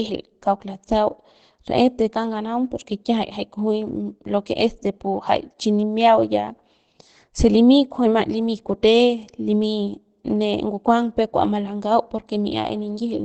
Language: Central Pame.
kauk latsau raet de kauk nganaung porque kiajay jay kujuy lo que es jay pu jay chi nimiau ya si limi kujuy maiñ limi kute limi ne ngukuang peuk kua malangau porque mi'ia es ninyijil